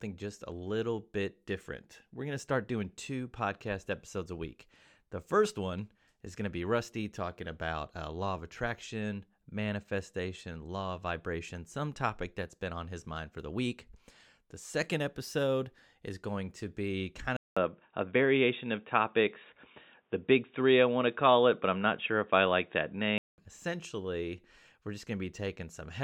just a little bit different. We're going to start doing two podcast episodes a week. The first one is going to be Rusty talking about uh, law of attraction, manifestation, law of vibration, some topic that's been on his mind for the week. The second episode is going to be kind of a, a variation of topics. The big three, I want to call it, but I'm not sure if I like that name. Essentially, we're just going to be taking some